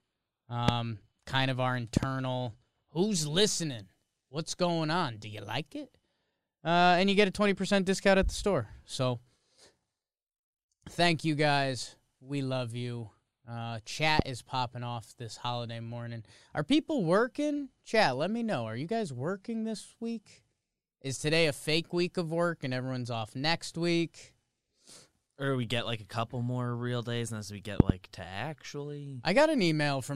um, kind of our internal who's listening? What's going on? Do you like it? Uh, and you get a 20% discount at the store. So thank you guys. We love you. Uh, chat is popping off this holiday morning. Are people working? Chat, let me know. Are you guys working this week? Is today a fake week of work and everyone's off next week? or we get like a couple more real days, unless as we get like to actually. I got an email from